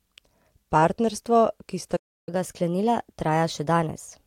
Partnerstvo, ki sta ga sklenila, traja še danes!